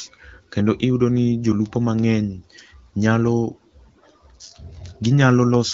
kendo iyudo ni jolupo mangeny nyalo, ginyalo loso